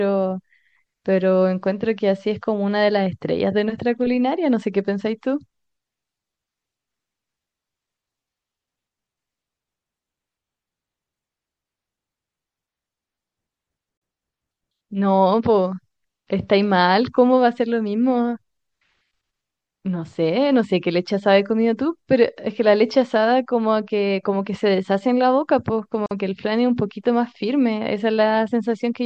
pero, pero encuentro que así es como una de las estrellas de nuestra culinaria, no sé qué pensáis tú. No, pues, estáis mal, ¿cómo va a ser lo mismo? No sé, no sé qué leche asada he comido tú, pero es que la leche asada como que, como que se deshace en la boca, pues como que el flan es un poquito más firme, esa es la sensación que